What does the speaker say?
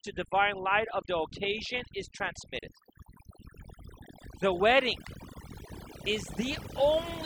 the divine light of the occasion is transmitted. The wedding is the only